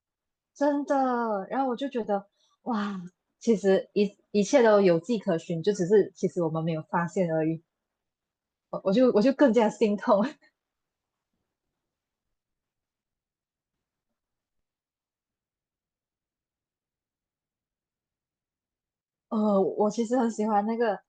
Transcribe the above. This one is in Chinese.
真的，然后我就觉得。哇，其实一一切都有迹可循，就只是其实我们没有发现而已。我我就我就更加心痛。呃，我其实很喜欢那个